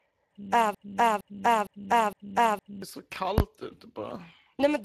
Mm. Även är så kallt ute bara. Nej men